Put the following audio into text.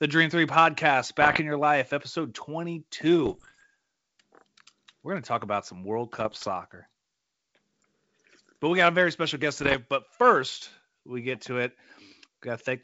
The Dream 3 podcast, Back in Your Life, episode 22. We're going to talk about some World Cup soccer. But we got a very special guest today. But first, we get to it. got to thank